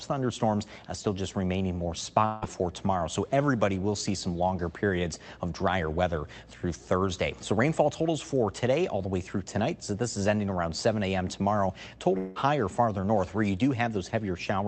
thunderstorms are still just remaining more spotty for tomorrow. So everybody will see some longer periods of drier weather through Thursday. So rainfall rainfall totals for today all the way through tonight. So this is ending around 7 a.m. tomorrow. Totals higher farther north where you do have those heavier showers.